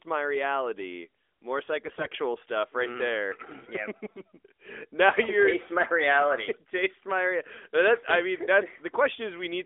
my reality. More psychosexual stuff right mm. there. Yep. now you taste my reality. taste my reality. I mean, that's the question is we need